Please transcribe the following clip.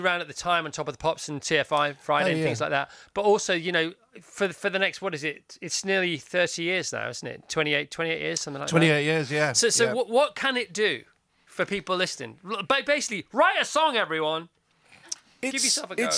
around at the time on top of the pops and TFI Friday oh, and things like that, but also you know for for the next what is it? It's nearly thirty years now, isn't it? 28, 28 years, something like 28 that. Twenty eight years, yeah. So so yeah. What, what can it do for people listening? Basically, write a song, everyone. It's, It's